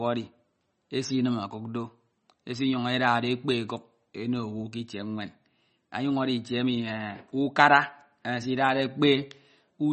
edi, esinim ọkuk do, esinyun eda do ekpe ọkuk eno mme owu ke itie nwen anyuñ edi itie emi ukana esidade ekpe